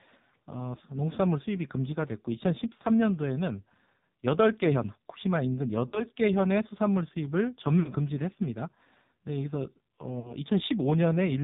어, 농수산물 수입이 금지가 됐고 2013년도에는 8개 현 후쿠시마 인근 8개 현의 수산물 수입을 전면 금지를 했습니다. 근데 네, 여기서 어, 2015년에